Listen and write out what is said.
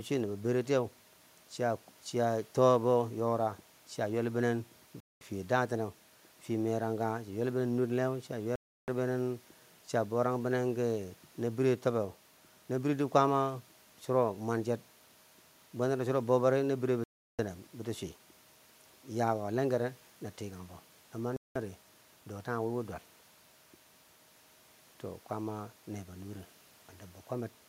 swu nubo beretiye shiya shuya to bo yora shiya ywel binen fiye datene fiye meranka chi ya ywelbinen nur leu shiya borang bine kina bire tobe nabire dikwama chiro manche bwanno chiro baubori na bier bitine biki sui yakako lenge re na tikang bo non maniyoyi dotage wiwi duwal to to kwama a nebo nure a dobbo kwamer